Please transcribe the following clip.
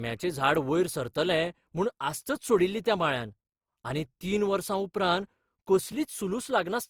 आंब्याचें झाड वयर सरतलें म्हूण आस्तच सोडिल्ली त्या माळ्यान, आनी तीन वर्सां उपरांत कसलीच सुलूस लागनासतना